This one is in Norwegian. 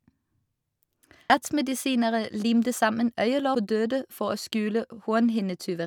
Rettsmedisinere limte sammen øyelokk på døde for å skjule hornhinnetyveri.